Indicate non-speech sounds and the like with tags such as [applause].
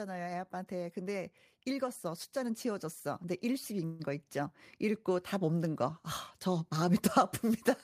보냈잖아요, 애 아빠한테. 근데 읽었어. 숫자는 지워졌어. 근데 일식인 거 있죠. 읽고 답 없는 거. 아, 저 마음이 또 [laughs] 아픕니다.